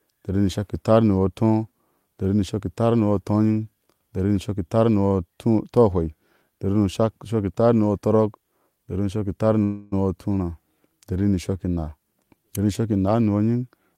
u dari ni shɔk i tar ni yɔ ato. u dari ni shɔk i tar ni yɔ utooanyiŋ. u dari ni shɔk i tar ni yɔyuutuu utɔɔahwɛi. u dari ni shɔk i tar ni yɔ utɔ'rɔk. u dari ni shɔk i tar ni yɔ utuuraa. u dari ni shɔk i naa. u dari ni shɔk i naa ni yɔanyiŋ.